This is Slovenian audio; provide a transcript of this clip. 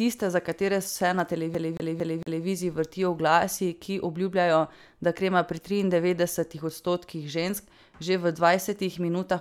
tiste, za katere se na televiziji vrtijo oglasi, ki obljubljajo, da krema pri triindevetdesetih odstotkih žensk že v dvajsetih minutah